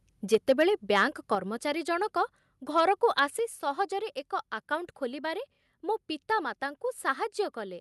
ଯେତେବେଳେ ବ୍ୟାଙ୍କ କର୍ମଚାରୀ ଜଣକ ଘରକୁ ଆସି ସହଜରେ ଏକ ଆକାଉଣ୍ଟ ଖୋଲିବାରେ ମୋ ପିତାମାତାଙ୍କୁ ସାହାଯ୍ୟ କଲେ।